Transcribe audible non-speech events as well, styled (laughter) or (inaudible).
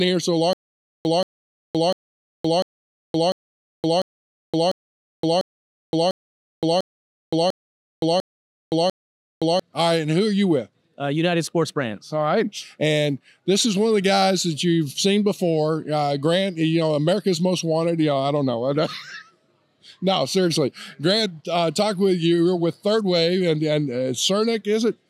here so long, all right, and who are you with? Uh, United Sports Brands. All right. And this is one of the guys that you've seen before. Uh, Grant, you know, America's Most Wanted. You know, I don't know. (laughs) no, seriously, Grant, uh, talk with you with Third Wave and and uh, Sernick, is it?